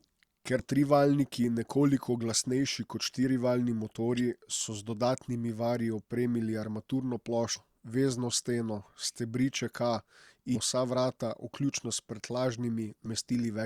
Ker trivaljniki nekoliko glasnejši kot štirivaljni motorji, so z dodatnimi vari opremili armaturno ploščo, vezno steno, stebriček A vsa vrata, vključno s prtljažnimi, namestili